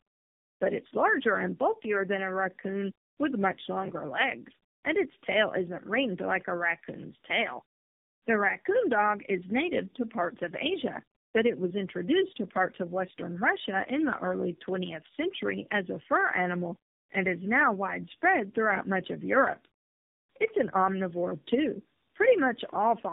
But it's larger and bulkier than a raccoon with much longer legs, and its tail isn't ringed like a raccoon's tail. The raccoon dog is native to parts of Asia, but it was introduced to parts of western Russia in the early 20th century as a fur animal and is now widespread throughout much of Europe. It's an omnivore, too, Pretty much all